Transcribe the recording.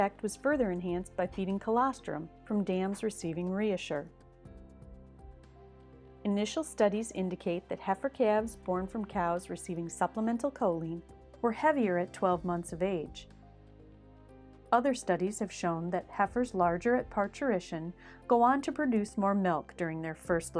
effect was further enhanced by feeding colostrum from dams receiving ReaShure. Initial studies indicate that heifer calves born from cows receiving supplemental choline were heavier at 12 months of age. Other studies have shown that heifers larger at parturition go on to produce more milk during their first